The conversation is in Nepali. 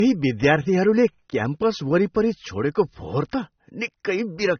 केही विद्यार्थीहरूले क्याम्पस वरिपरि छोडेको फोहोर त निकै